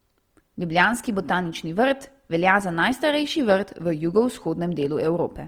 Ljubljanski Botanični vrt velja za najstarejši vrt v jugovzhodnem delu Evrope.